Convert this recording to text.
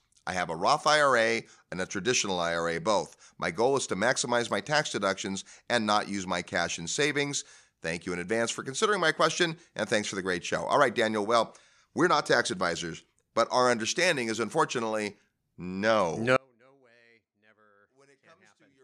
I have a Roth IRA and a traditional IRA both. My goal is to maximize my tax deductions and not use my cash and savings. Thank you in advance for considering my question, and thanks for the great show. All right, Daniel. Well, we're not tax advisors, but our understanding is unfortunately no. No, your